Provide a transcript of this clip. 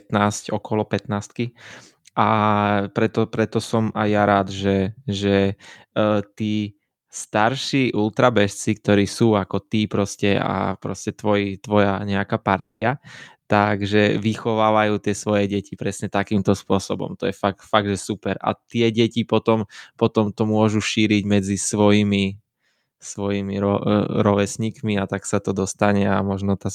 15, okolo 15 a preto, preto som aj ja rád, že, že uh, tí starší ultrabežci, ktorí sú ako ty proste a proste tvoj, tvoja nejaká partia, takže vychovávajú tie svoje deti presne takýmto spôsobom. To je fakt, fakt že super. A tie deti potom, potom to môžu šíriť medzi svojimi svojimi ro- e, rovesníkmi a tak sa to dostane a možno tá